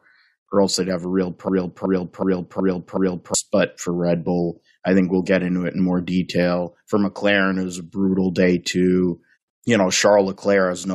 or else they'd have a real problem But for Red Bull, I think we'll get into it in more detail. For McLaren, it was a brutal day too. You know, Charles Leclerc has no